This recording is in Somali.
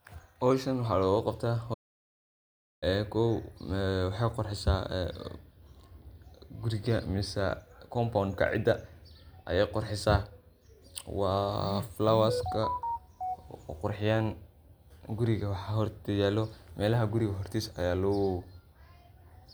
Howshan waxaa lagubtaa ee kow waxay qurxisa guriga mise compound ka cida aye qurxisa waa flowers ka qurxiyaan waxa hor yaalo melaha guriga hortiisa